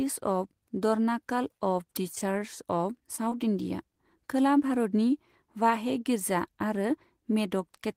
of Dornakal of the Church of South India, खोला भारतनि बाहे गिर्जा आरो मेडक